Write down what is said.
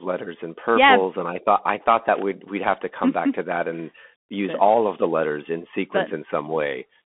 letters and purples yeah. and I thought I thought that we'd we'd have to come back to that and use but, all of the letters in sequence but, in some way.